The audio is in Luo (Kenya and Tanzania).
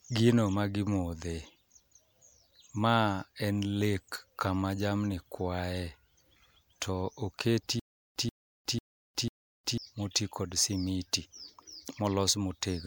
gino ma gimodhe, ma en lek kama jamni kwae. To oketi moti kod simiti, molos motegno